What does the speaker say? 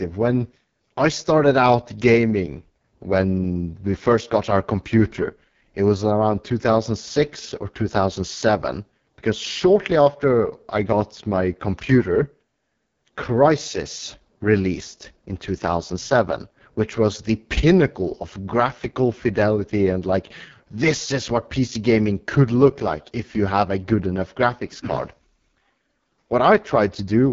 when I started out gaming, when we first got our computer, it was around 2006 or 2007 because shortly after I got my computer, Crysis released in 2007, which was the pinnacle of graphical fidelity and like this is what PC gaming could look like if you have a good enough graphics card what I tried to do